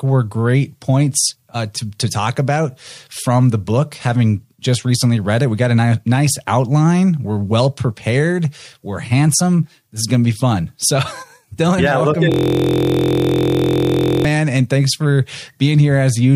were great points uh, to to talk about from the book, having just recently read it. We got a ni- nice outline. We're well prepared. We're handsome. This is going to be fun. So, Dylan, yeah, welcome. looking man, and thanks for being here as